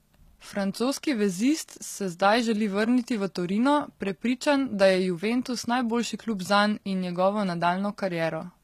Francoski vezist se zdaj želi vrniti v Torino, prepričan, da je Juventus najboljši klub zanj in njegovo nadaljnjo kariero.